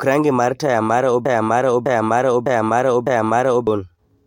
rangi mar taya mara obed jikon.